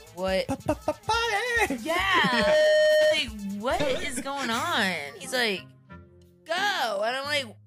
what. Eh. Yeah, yeah. I was like, what is going on? He's like, go. And I'm like,